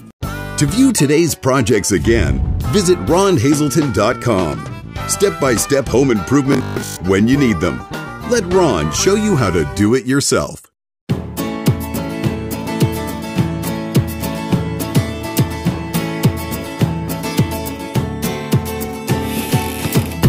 To view today's projects again, visit ronhazelton.com. Step by step home improvement tips when you need them. Let Ron show you how to do it yourself.